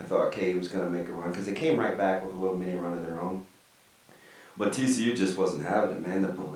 thought KU was going to make a run because they came right back with a little mini run of their own. But TCU just wasn't having it, man. The mm-hmm.